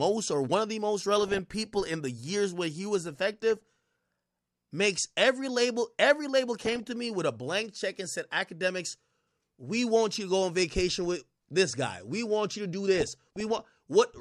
most or one of the most relevant people in the years where he was effective makes every label every label came to me with a blank check and said Akademiks we want you to go on vacation with this guy we want you to do this we want what